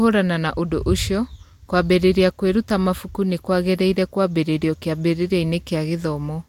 kũhũrana na ũndũ ũcio, kwambĩrĩria kwĩruta mabuku nĩ kwagĩrĩire kwambĩrĩrio kĩambĩrĩria-inĩ kĩa gĩthomo.